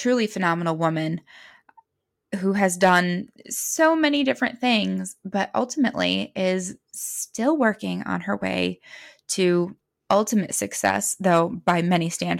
truly phenomenal woman who has done so many different things, but ultimately is still working on her way to ultimate success, though by many standards,